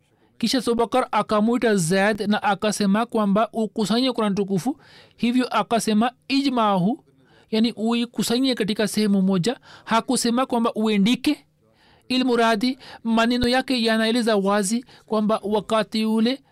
kisha sobakar akamwita zaid na akasema kwamba ukusanye kurani tukufu hivyo akasema ijmahu yani uikusanye katika sehemu moja hakusema kwamba uendike ilmuradi maneno yake yanaeleza wazi kwamba wakati ule